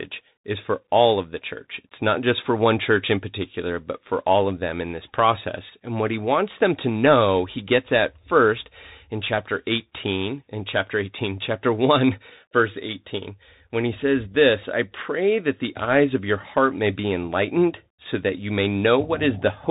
is for all of the church. It's not just for one church in particular, but for all of them in this process. And what he wants them to know, he gets at first in chapter 18 in chapter 18, chapter 1, verse 18, when he says this, I pray that the eyes of your heart may be enlightened so that you may know what is the hope